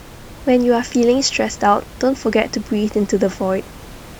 when you are feeling stressed out don't forget to breathe into the void